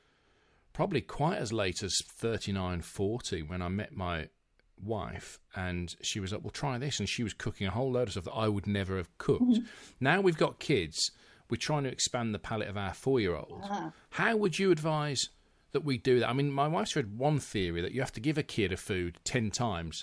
probably quite as late as 39, 40 when I met my wife and she was like, well, try this. And she was cooking a whole load of stuff that I would never have cooked. Mm-hmm. Now we've got kids, we're trying to expand the palate of our four year old. Uh-huh. Ah. How would you advise? That we do that. I mean, my wife's read one theory that you have to give a kid a food 10 times